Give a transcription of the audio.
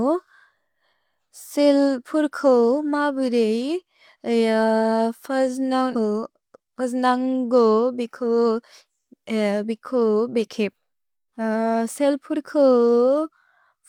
सेल्प्र्क् म्बुरेय् फज्नन्ग् बिक् बेक्प्। सेल्प्र्क्